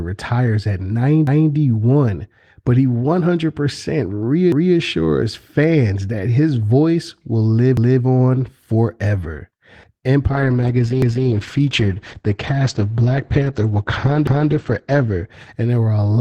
retires at 91, but he 100% reassures fans that his voice will live on forever. Empire magazine featured the cast of Black Panther Wakanda Forever, and there were a lot